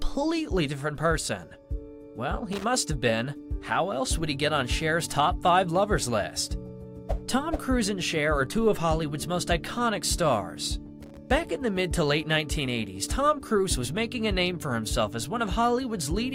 completely different person. Well, he must have been. How else would he get on Cher's top five lovers list? Tom Cruise and Cher are two of Hollywood's most iconic stars. Back in the mid to late 1980s, Tom Cruise was making a name for himself as one of Hollywood's leading